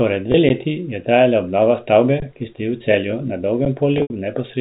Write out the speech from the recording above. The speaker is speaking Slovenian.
Skoraj dve leti je trajala obnova stavbe, ki stoji v Celju, na Dolgem polju v neposredni